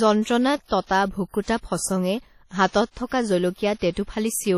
যন্ত্ৰণাত ততা ভুকুতা ফচঙে হাতত থকা জলকীয়া টেঁটুফালি চিঞৰি